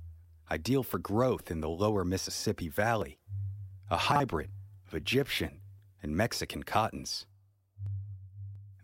ideal for growth in the lower Mississippi Valley, a hybrid of Egyptian and Mexican cottons.